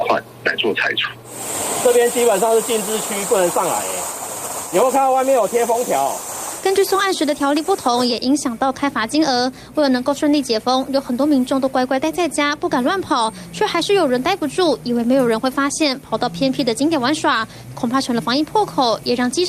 款来做拆除。这边基本上是禁制区，不能上来。有没有看到外面有贴封条？根据送案时的条例不同，也影响到开罚金额。为了能够顺利解封，有很多民众都乖乖待在家，不敢乱跑，却还是有人待不住，以为没有人会发现，跑到偏僻的景点玩耍，恐怕成了防疫破口，也让稽